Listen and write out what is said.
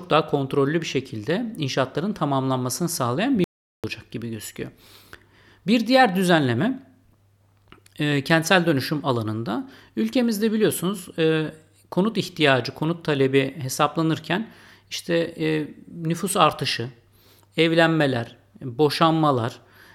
daha kontrollü bir şekilde inşaatların tamamlanmasını sağlayan bir olacak gibi gözüküyor. Bir diğer düzenleme kentsel dönüşüm alanında ülkemizde biliyorsunuz konut ihtiyacı, konut talebi hesaplanırken işte nüfus artışı, evlenmeler, boşanmalar,